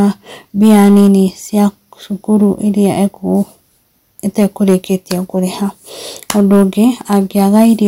mbia nini cia cukuru iria atekũrĩkĩte kũrĩha. Ũndũ ũngĩ, angĩaga irio,